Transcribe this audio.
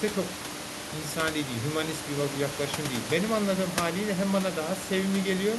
çok insani değil, hümanist bir bak- yaklaşım değil. Benim anladığım haliyle hem bana daha sevimli geliyor